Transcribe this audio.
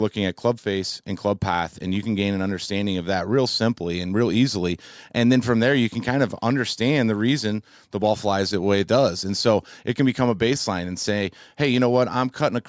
looking at club face and club path and you can gain an understanding of that real simply and real easily and then from there you can kind of understand the reason the ball flies the way it does and so it can become a baseline and say hey you know what i'm cutting